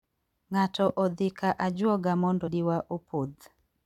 Ng'ato odhi ka ajuoga mondo chadiwa opodh.